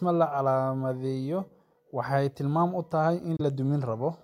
la calaamadiyo, waxay tilmaan u tahay in la duminirabo.